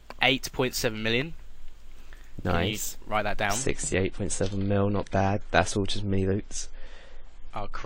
million. Nice. write that down. 68.7 mil, not bad. That's all just mini loots. Oh